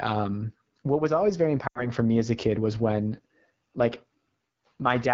um what was always very empowering for me as a kid was when like my dad